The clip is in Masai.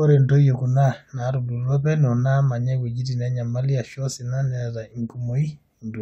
ore ntoyie kuna naatubulutua peno naamanya iwuejitin enyamali aashu osina netaa inkumoi